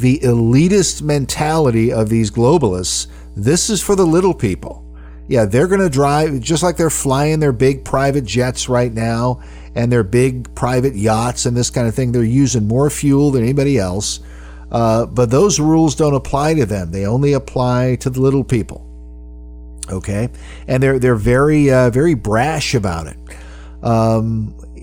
the elitist mentality of these globalists, this is for the little people. Yeah, they're going to drive just like they're flying their big private jets right now and their big private yachts and this kind of thing. They're using more fuel than anybody else. Uh, but those rules don't apply to them. They only apply to the little people. Okay, and they're they're very uh, very brash about it. Um,